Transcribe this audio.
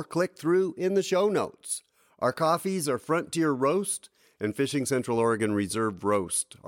click through in the show notes. Our coffees are Frontier Roast and Fishing Central Oregon Reserve Roast.